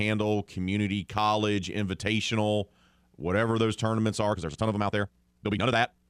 Community College Invitational, whatever those tournaments are, because there's a ton of them out there. There'll be none of that.